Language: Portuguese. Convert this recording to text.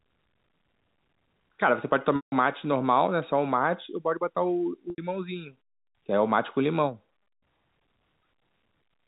Cara, você pode tomar mate normal, né? Só o mate, ou pode botar o, o limãozinho, que é o mate com limão.